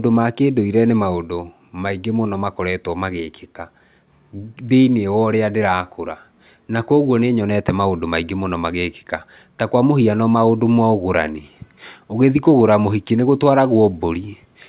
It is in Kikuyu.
ma kĩndũire nĩ maũndũ maingĩ mũno makoretwo magĩkĩka thĩiniĩ wa ũrĩa ndĩrakũra, na kũoguo nĩ nyonete maũndũ maingĩ mũno magĩkĩka. Ta kwa mũhiano, maũndũ ma ũgũrani, ũgĩthiĩ kũgũra mũhiki nĩ gũtwaragwo mbũri,